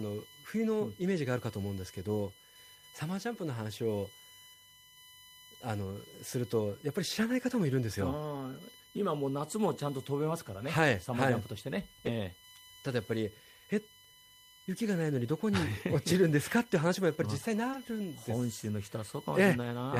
の冬のイメージがあるかと思うんですけど、うん、サマージャンプの話をあのするとやっぱり知らない方もいるんですよ。今もう夏もちゃんと飛べますからね、はい、サマージャンプとしてね。はい、ええ、ただやっぱりえ雪がないのにどこに落ちるんですかっていう話もやっぱり実際なるんです、まあ、本州の人はそうかもしれないな、え